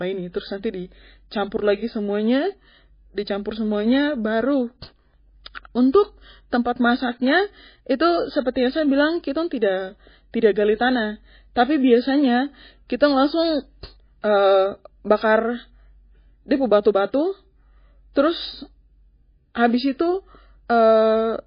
ini trus nanti di campur lagi semuanya di campur semuanya baru untuk tempat masaknya itu seperti yang sa bilang kitong tidak tidak gali tanah tapi biasanya kitong langsung bakar de pu batu batu trus habis itu